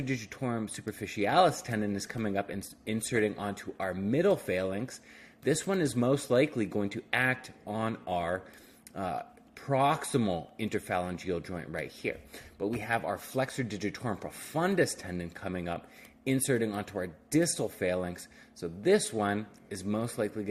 digitorum superficialis tendon is coming up and inserting onto our middle phalanx, this one is most likely going to act on our uh, proximal interphalangeal joint right here. But we have our flexor digitorum profundus tendon coming up inserting onto our distal phalanx. So this one is most likely going